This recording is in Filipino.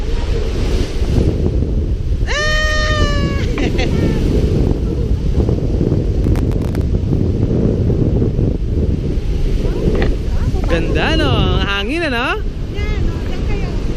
Kanina na? Yan, oh,